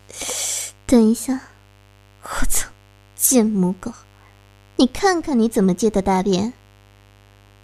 等一下，我操，贱母狗！你看看你怎么接的大便，